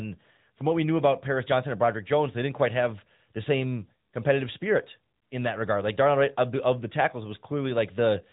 and from what we knew about Paris Johnson and Broderick Jones, they didn't quite have the same competitive spirit in that regard. Like Darnell Wright of the of the tackles was clearly like the